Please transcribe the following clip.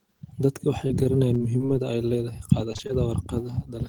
Dadku way garanayaan muhiimada ay leedahay qaadashada warqadaha